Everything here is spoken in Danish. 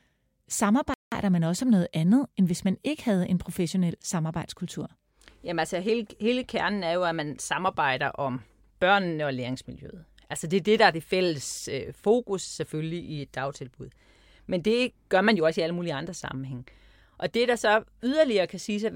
samarbejder man også om noget andet, end hvis man ikke havde en professionel samarbejdskultur? Jamen altså, hele, hele kernen er jo, at man samarbejder om børnene og læringsmiljøet. Altså det er det, der er det fælles øh, fokus selvfølgelig i et dagtilbud. Men det gør man jo også i alle mulige andre sammenhæng. Og det, der så yderligere kan sige sig